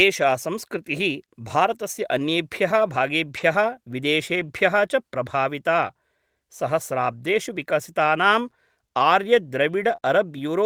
एषा संस्कृतिः भारतस्य अन्येभ्यः भागेभ्यः विदेशेभ्यः च प्रभाविता, सहस्राब्देषु विकसितानां आर्यद्रविडअरब्यूरोपीयसंस्कृतीनां